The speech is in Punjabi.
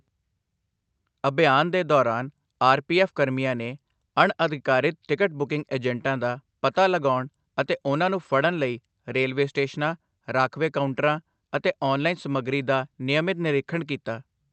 ਅਭਿਯਾਨ ਦੇ ਦੌਰਾਨ, ਆਰਪੀਐੱਫ ਕਰਮੀਆਂ ਨੇ ਅਣਅਧਿਕਾਰਿਤ ਟਿਕਟ ਬੁਕਿੰਗ ਏਜੰਟਾਂ ਦਾ ਪਤਾ ਲਗਾਉਣ ਅਤੇ ਉਨ੍ਹਾਂ ਨੂੰ ਫੜਣ ਲਈ ਰੇਲਵੇ ਸਟੇਸ਼ਨਾਂ, ਰਾਖਵੇਂ ਕਾਂਊਂਟਰਾਂ ਅਤੇ ਔਨਲਾਈਨ ਸਮੱਗਰੀ ਦਾ ਨਿਯਮਿਤ ਨਿਰੀਖਣ ਕੀਤਾ।